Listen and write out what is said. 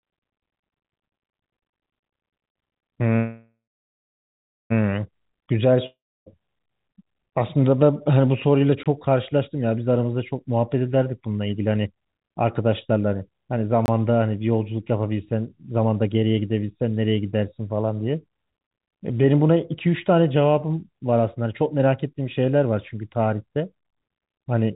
Hmm, güzel Aslında ben hani bu soruyla çok karşılaştım ya. Biz aramızda çok muhabbet ederdik bununla ilgili hani arkadaşlarla hani. Hani zamanda hani bir yolculuk yapabilsen, zamanda geriye gidebilsen nereye gidersin falan diye. E, Benim buna iki üç tane cevabım var aslında. Hani çok merak ettiğim şeyler var çünkü tarihte. Hani